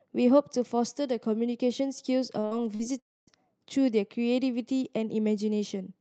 we hope to foster the communication skills among visitors through their creativity and imagination